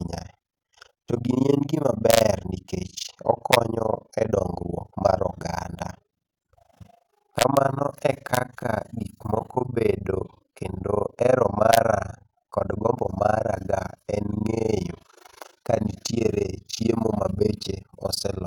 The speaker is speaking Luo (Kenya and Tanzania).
To gini en gima ber, nikech okonyo edongruok mar oganda. Kamano e kaka gik moko bedo kendo hero mara kod gombo maraga en ng'eyo kanitiere chiemo ma beche oselor.